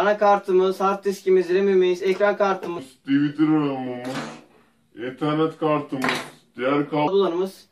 anakartımız, hard diskimiz, RAM'imiz, ekran kartımız, DVD RAM'ımız, internet kartımız, diğer kablolarımız,